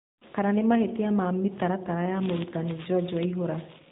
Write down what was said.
Kana nĩ mahĩtia ma mĩtaratara ya murutani George waihura.